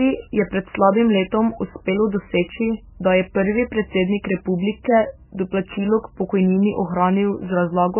je pred slabim letom uspelo doseči, da je prvi predsednik republike doplačilo k pokojnini ohranil z razlago,